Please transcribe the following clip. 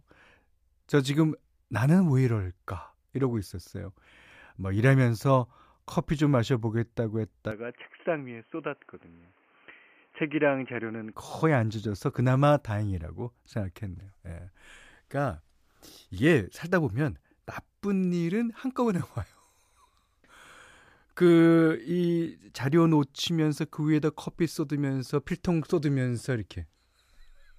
저 지금 나는 왜 이럴까? 이러고 있었어요. 뭐 일하면서 커피 좀 마셔보겠다고 했다가 책상 위에 쏟았거든요. 책이랑 자료는 거의 안 젖어서 그나마 다행이라고 생각했네요. 예. 그러니까 이게 살다 보면 나쁜 일은 한꺼번에 와요. 그 이 자료 놓치면서 그 위에다 커피 쏟으면서 필통 쏟으면서 이렇게